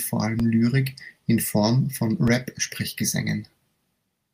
vor allem Lyrik in Form von Rap-Sprechgesängen.